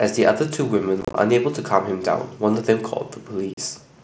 as the other two women were unable to calm him down one of them called the police